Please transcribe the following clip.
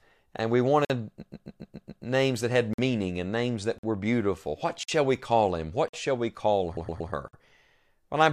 And we wanted names that had meaning and names that were beautiful. What shall we call him? What shall we call her? Well, I